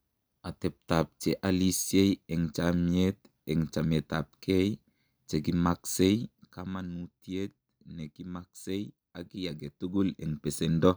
Ateptap che alisye eng' chamyet eng' chametapkei, che ki maksei, kamanuutyet ne ki maksei, ak kiy age tugul eng' pesendo.